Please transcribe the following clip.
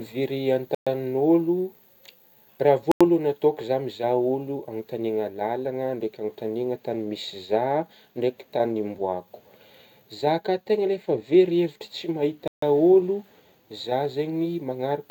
very an-tagnin'ôlo raha voalohany ataoko zah mizaha ôlo anontagniagna lalagna ndraiky anotagniagna tagny misy zah ndraiky tagny ombako, zah ka tegna le efa very hevitry tsy mahita ôlo zah zegny magnaraka